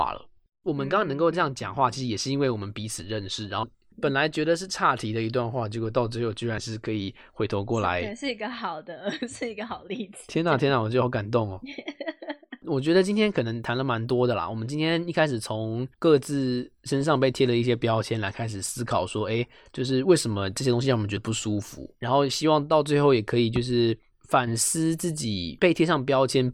了。我们刚刚能够这样讲话，其实也是因为我们彼此认识。然后本来觉得是岔题的一段话，结果到最后居然是可以回头过来，是一个好的，是一个好例子。天哪，天哪，我觉得好感动哦。我觉得今天可能谈了蛮多的啦。我们今天一开始从各自身上被贴了一些标签来开始思考，说，哎，就是为什么这些东西让我们觉不舒服？然后希望到最后也可以就是反思自己被贴上标签